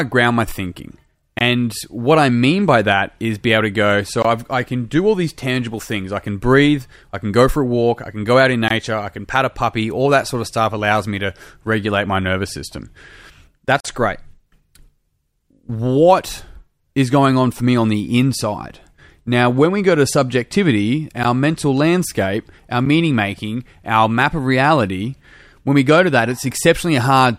ground my thinking? And what I mean by that is be able to go, so I've, i can do all these tangible things. I can breathe, I can go for a walk, I can go out in nature, I can pat a puppy, all that sort of stuff allows me to regulate my nervous system. That's great. What is going on for me on the inside? Now, when we go to subjectivity, our mental landscape, our meaning making, our map of reality, when we go to that, it's exceptionally hard